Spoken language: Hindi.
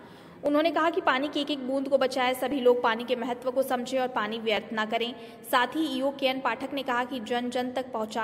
उन्होंने कहा कि पानी की एक एक बूंद को बचाए सभी लोग पानी के महत्व को समझें और पानी व्यर्थ न करें साथ ही ईओ के एन पाठक ने कहा कि जन जन तक पहुंचाना